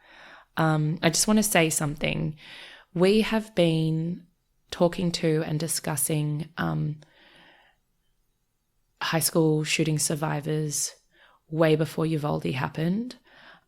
Um, I just want to say something. We have been talking to and discussing um, high school shooting survivors way before Uvalde happened.